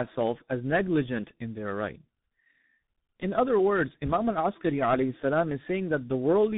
myself as negligent in their right. In other words, Imam al Askari salam is saying that the worldly